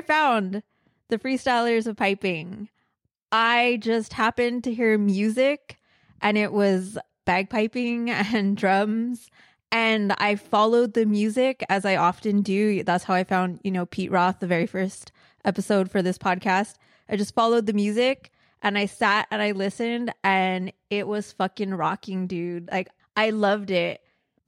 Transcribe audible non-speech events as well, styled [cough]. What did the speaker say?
found the freestylers of piping. I just happened to hear music and it was bagpiping [laughs] and drums. And I followed the music as I often do. That's how I found, you know, Pete Roth, the very first episode for this podcast. I just followed the music and I sat and I listened and it was fucking rocking, dude. Like I loved it.